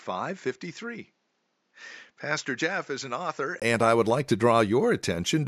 7553. Pastor Jeff is an author, and I would like to draw your attention